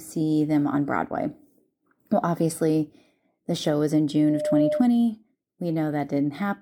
see them on Broadway. Well, obviously, the show was in June of 2020. We know that didn't happen.